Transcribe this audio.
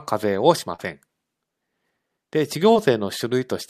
課税をしません。で、事業税の種類として